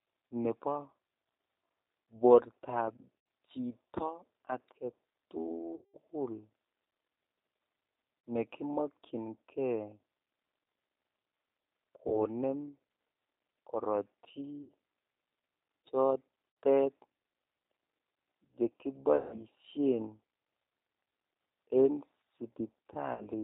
ne bo bortab chito agetuugul nekimokyinge konem korotik chotet chekiboisien en sipitali